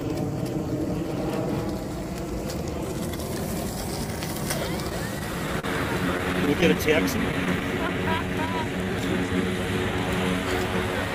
We'll get a taxi.